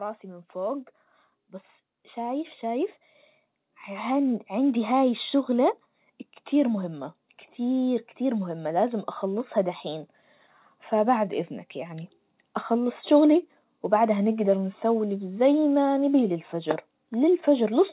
راسي من فوج, بص, شايف شايف, هيعن- عندي هاي الشغلة كتير مهمة, كتيير كتيرمهمة, لازم أخلصها دحين, فبعد إذنك يعني, أخلص شغلي, وبعدها نقدر نسوي اللي بزي ما نبي للفجر, للفجر,